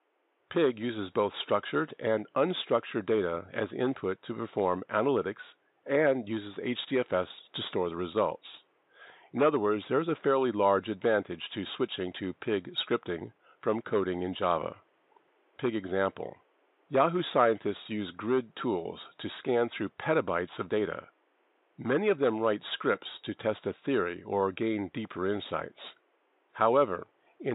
Pig uses both structured and unstructured data as input to perform analytics and uses HDFS to store the results. In other words, there is a fairly large advantage to switching to PIG scripting from coding in Java. PIG example. Yahoo scientists use grid tools to scan through petabytes of data. Many of them write scripts to test a theory or gain deeper insights. However, in